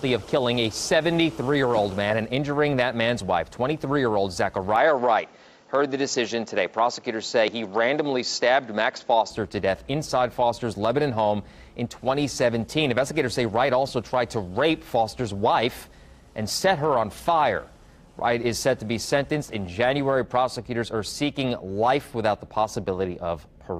of killing a 73 year old man and injuring that man's wife, 23 year old Zachariah Wright. Heard the decision today. Prosecutors say he randomly stabbed Max Foster to death inside Foster's Lebanon home in 2017. Investigators say Wright also tried to rape Foster's wife and set her on fire. Wright is set to be sentenced in January. Prosecutors are seeking life without the possibility of